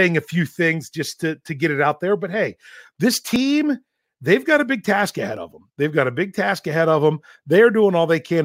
a few things just to, to get it out there. But hey, this team, they've got a big task ahead of them. They've got a big task ahead of them. They're doing all they can